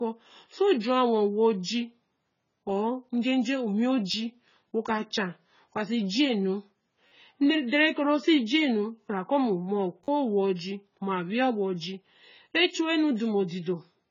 ku sojo owa oji wo ka chen ē denre re ke ru si jinu, be chu nn̄o dor ma cle do